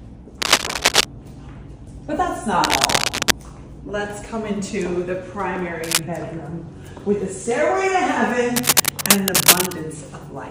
But that's not all. Let's come into the primary bedroom with a stairway to heaven and an abundance of light.